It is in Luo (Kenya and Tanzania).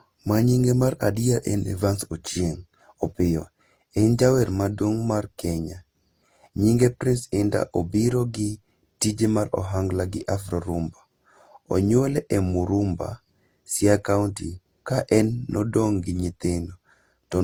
ma nyinge mar adier en Evans Ochieng' Opiyo, en jawer maduong mar Kenya. Nyinge Prince Indah, obiro gi tije mag ohangla gi Afro Rhumba, Siaya County. Ka en nodong' gi nyithindo, to